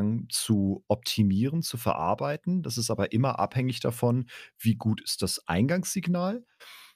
zu optimieren, zu verarbeiten. Das ist aber immer abhängig davon, wie gut ist das Eingangssignal